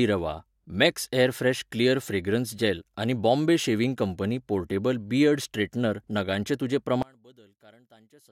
रवा , max air fresh clear fragrance gel आनी Bombay shaving company portable beard straightener नगांचें तुजें प्रमाण बदल कारण तांचें